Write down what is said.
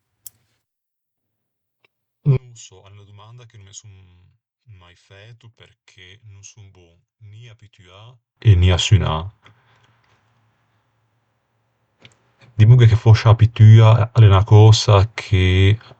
No ô sò, a l'é unna domanda che no me son mai fæto perché no son bon ni à pittuâ ni à sunnâ. Dimmoghe che fòscia a pittua a l'é unna cösa che